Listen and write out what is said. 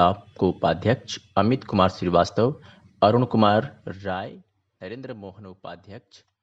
को उपाध्यक्ष अमित कुमार श्रीवास्तव अरुण कुमार राय नरेंद्र मोहन उपाध्यक्ष